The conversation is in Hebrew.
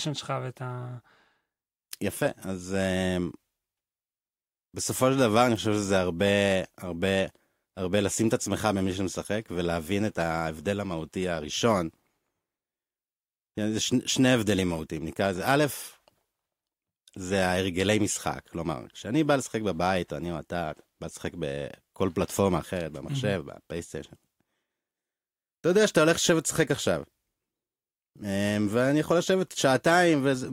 שלך ואת ה... יפה, אז uh, בסופו של דבר אני חושב שזה הרבה, הרבה, הרבה לשים את עצמך במי שמשחק ולהבין את ההבדל המהותי הראשון. כן, זה ש, שני הבדלים מהותיים, נקרא לזה. א', זה ההרגלי משחק, כלומר, כשאני בא לשחק בבית, אני או אתה בא לשחק כל פלטפורמה אחרת במחשב, mm-hmm. בפייסטיישן. אתה יודע שאתה הולך לשבת לשחק עכשיו. אמ, ואני יכול לשבת שעתיים,